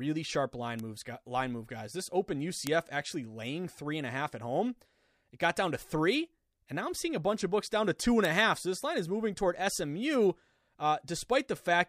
really sharp line moves line move, guys. This open UCF actually laying three and a half at home. It got down to three, and now I'm seeing a bunch of books down to two and a half. So this line is moving toward SMU. Uh, despite the fact